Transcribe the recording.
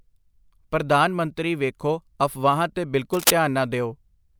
ਪ੍ਰਧਾਨ ਮੰਤਰੀ ਵੇਖੋ ਅਫ਼ਵਾਹਾਂ ਤੇ ਬਿਲਕੁਲ ਧਿਆਨ ਨਾ ਦਿਓ ,